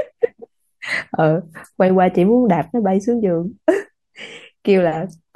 ờ quay qua chỉ muốn đạp nó bay xuống giường kêu là